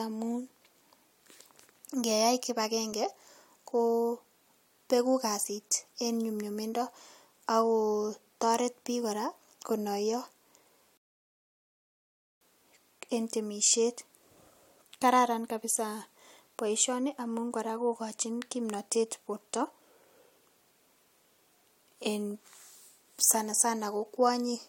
amun ingeyai kipagenge kobegu kasit en nyumnyumindo akotoret bik koraa konoyo en temishet kararan kabisa boisioni amun koraa kokochin kimnotet borto, en sana sana ko kwonyik,